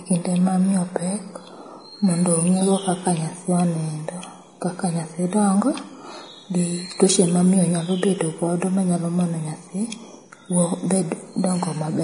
kinde mamiyo pek mondo ong'iwa kaka nyathi onindo, kaka nyathi dongo gi tuoche mamiyo nyalo bedo godo, manyalo mono nyathi dongo maber.